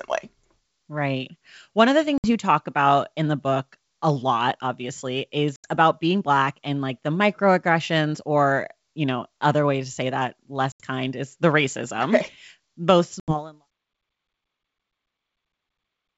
instantly. Right. One of the things you talk about in the book a lot, obviously, is about being black and like the microaggressions, or, you know, other way to say that less kind is the racism. Both small and large. And you have this line, I think, that's like microaggressions are